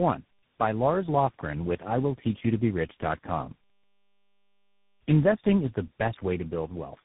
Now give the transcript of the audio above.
1 by Lars Lofgren with IWillTeachYouToBeRich.com. Investing is the best way to build wealth.